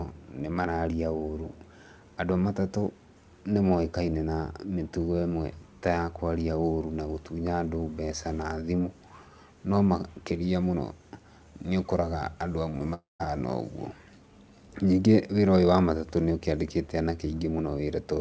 nĩ maraaria ũũru. Andũ a matatũ nĩ moĩkaine na mĩtugo ĩmwe ta ya kwaria ũũru na gũtunya andũ mbeca na thimũ. No makĩria mũno nĩ ũkoraga atĩ andũ amwe matihana ũguo. Ningĩ wĩra ũyũ wa matatũ nĩ ũkĩandĩkĩte anake aingĩ mũno wĩra tondũ